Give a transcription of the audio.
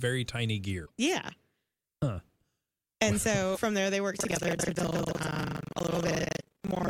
very tiny gear. Yeah. Huh. And so from there, they worked together to build um, a little bit more